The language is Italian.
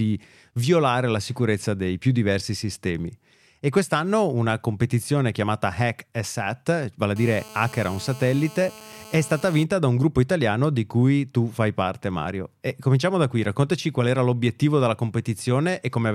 di violare la sicurezza dei più diversi sistemi. E quest'anno una competizione chiamata Hack a Sat, vale a dire hacker a un satellite, è stata vinta da un gruppo italiano di cui tu fai parte, Mario. E cominciamo da qui, raccontaci qual era l'obiettivo della competizione e come